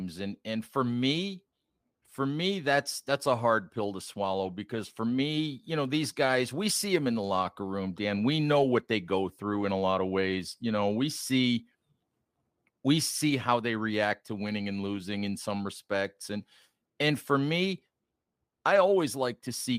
and and for me for me that's that's a hard pill to swallow because for me you know these guys we see them in the locker room dan we know what they go through in a lot of ways you know we see we see how they react to winning and losing in some respects and and for me i always like to see